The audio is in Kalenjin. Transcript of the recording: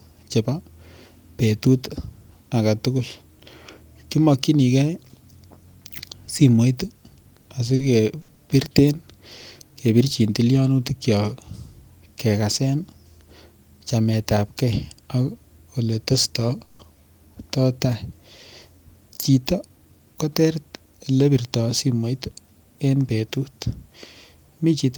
chebo betut ake tugul kimokchinikei simoit asike birten kebirchin tilionutuk cho kekasen chamet ap kee oletestitoi tai kiitok ko ter ter olebirtoi simoit en betut mi chito